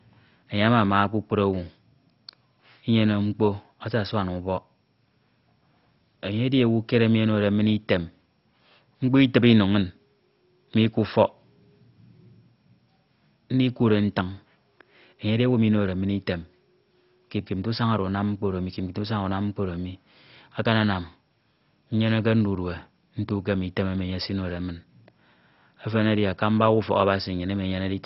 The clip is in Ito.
Enye amama kpukpru owu, inyene mkpo asasuan ubọk. Enye edi owu kied emi onode min item mkpo itibed ino inñ mi k'ufọk ndikude nfiñ, enye edi owu emi inode min item. kip kip nte usañde unam mkpo oro mi kip kip nte usañade unam mkpo oro mi. Amanam nnyeneke ndudue ke mme item emi enye esinode min. Eden edi akamba owu ufọk Abasi emi edide enye enyene itie